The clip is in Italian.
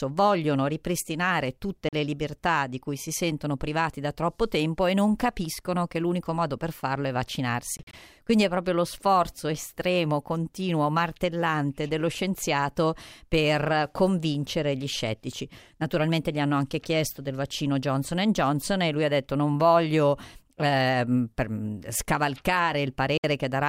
vogliono ripristinare tutte le libertà di cui si sentono privati da troppo tempo e non capiscono che l'unico modo per farlo è vaccinarsi. Quindi è proprio lo sforzo estremo, continuo, martellante dello scienziato per convincere gli scettici. Naturalmente gli hanno anche chiesto del vaccino Johnson Johnson e lui ha detto non voglio eh, per mm, scavalcare il parere che darà